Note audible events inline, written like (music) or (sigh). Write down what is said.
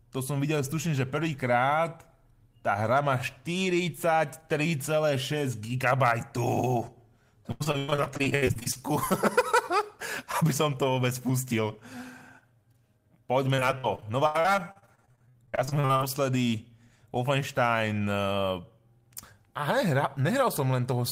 to som videl stušne, že prvýkrát tá hra má 43,6 GB. To musel vymazať 3 hry z disku, (laughs) aby som to vôbec pustil. Poďme na to. Nová hra? Ja som hral naposledy Wolfenstein... Uh... Aha, hra, nehral som len toho